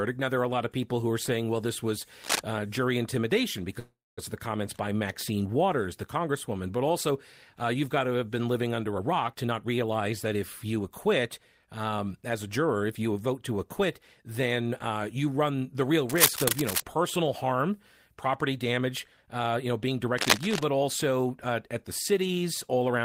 verdict. Now, there are a lot of people who are saying, well, this was uh, jury intimidation because of the comments by Maxine Waters, the congresswoman. But also, uh, you've got to have been living under a rock to not realize that if you acquit, um, as a juror, if you vote to acquit, then uh, you run the real risk of you know personal harm property damage, uh, you know, being directed at you, but also uh, at the cities all around